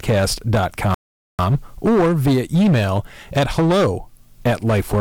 lifeworkpodcast.com or via email at hello at